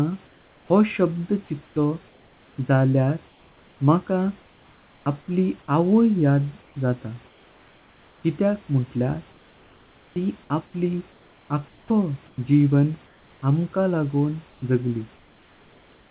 हो शब्द चित्तलो झाल्यार माका आपली आवोई याद जाता। कित्याक मुन्तल्यार ती आपली आखो जीवन आमका लागों जागली।